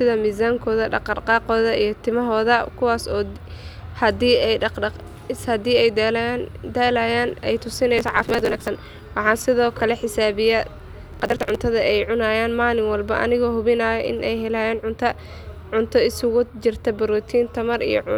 sidha mizankodha, daqdaqagodha iyo timahodha kuwas oohadi ey dalalayan ey tusineyso cafimad wanagsan, waxan sidhokale xisabiya qadarta cuntadha ey cunayan malin walbo anigo hubinaya iney helayan cunta isugujirta protein tamar iyo